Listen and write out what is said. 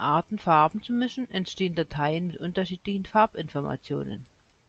Arten Farben zu mischen entstehen Dateien mit unterschiedlichen Farbinformationen.